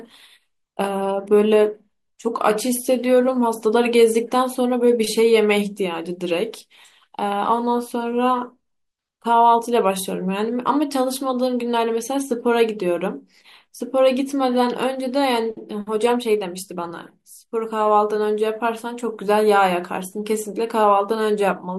e, böyle çok aç hissediyorum. Hastaları gezdikten sonra böyle bir şey yeme ihtiyacı direkt. E, ondan sonra Kahvaltıyla başlıyorum yani. Ama çalışmadığım günlerde mesela spora gidiyorum. Spora gitmeden önce de yani hocam şey demişti bana. Sporu kahvaltıdan önce yaparsan çok güzel yağ yakarsın. Kesinlikle kahvaltıdan önce yapmalısın.